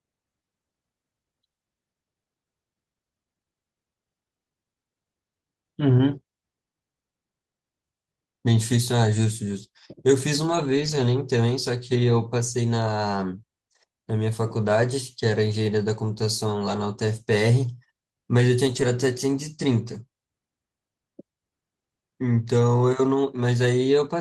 Uhum. Bem difícil, ah, justo, justo. Eu fiz uma vez, eu nem também, só que eu passei na, na minha faculdade, que era engenharia da computação lá na UTFPR. Mas eu tinha tirado setecentos e trinta, Então eu não. Mas aí eu